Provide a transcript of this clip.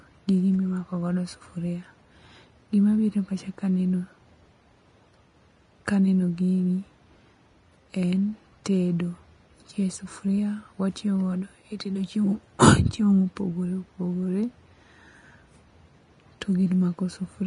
gi gimimako godo sufuria. Gima biro e pacha kaneno gini en tedo. Sufuria watiyogodo e tedo[iko duonde] chiemo mopogore opogore to gir mako sufuria